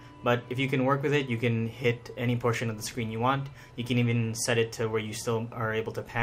but if you can work with it, you can hit any portion of the screen you want. You can even set it to where you still are able to